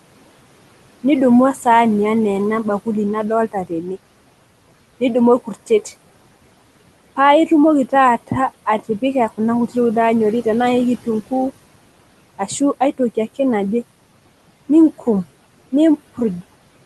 nidumu esaani ana ena bakuli nadolita tene. nidumu orkurtet paa itumoki taata atipika kuna kuti tokitin naanyori, tenaa kitunguu ashu aitoki ake naje, ninko, nimpurj,